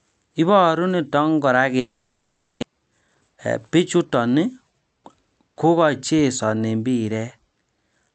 iboru nito kora e bichuton Ii kokochesoni impiret